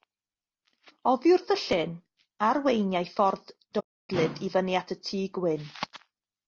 Oddi wrth y llyn arweiniai ffordd dywodlyd i fyny at y tŷ gwyn.